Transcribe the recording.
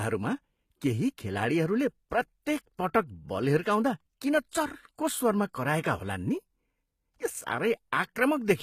केही खेलाडीहरूले प्रत्येक पटक बल हिर्काउँदा किन चर्को स्वरमा कराएका होलान् नि? यो साह्रै आक्रामक